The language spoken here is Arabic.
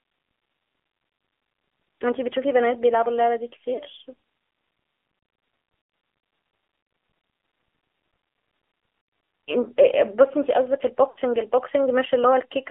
انتي بتشوفي بنات بيلعبوا اللعبة دي كتير انت... بصي انتي قصدك البوكسنج البوكسنج مش اللي هو الكيك